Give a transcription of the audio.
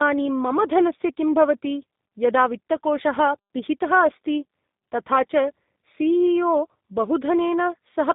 इदानीं मम धनस्य किं भवति यदा वित्तकोषः पिहितः अस्ति, तथा च सि ई ओ बहुधनेन सह